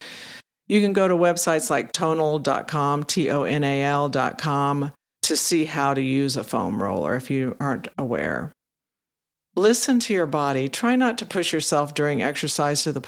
You can go to websites like tonal.com, T O N A L.com, to see how to use a foam roller if you aren't aware. Listen to your body. Try not to push yourself during exercise to the